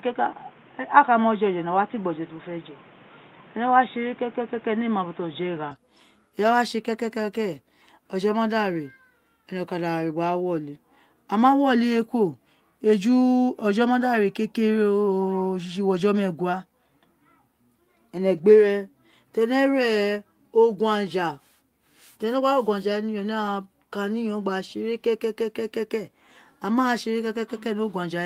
ke tor wo wani olosho ti wo fe ta gbe olosho ti wo fe ta gbe